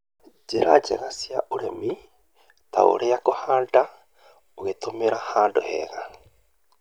njĩra njega cia ũrĩmi, ta ũrĩa kũhanda ũgĩtũmĩra handũ hega,